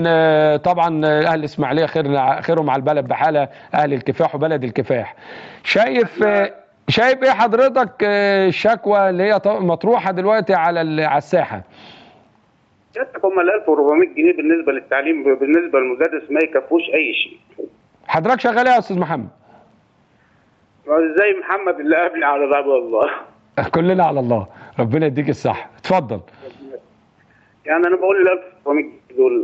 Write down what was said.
آه، طبعا آه، اهل الاسماعيليه خيرنا خيرهم على البلد بحاله اهل الكفاح وبلد الكفاح شايف آه، شايف ايه حضرتك الشكوى اللي هي مطروحه دلوقتي على على الساحه هم ال 1400 جنيه بالنسبه للتعليم بالنسبه للمدرس ما يكفوش اي شيء حضرتك شغال ايه يا استاذ محمد زي محمد اللي قبلي على باب الله كلنا على الله ربنا يديك الصحه اتفضل يعني انا بقول ال 1600 دول